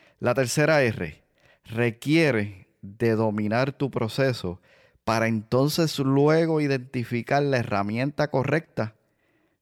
La tercera R requiere de dominar tu proceso para entonces luego identificar la herramienta correcta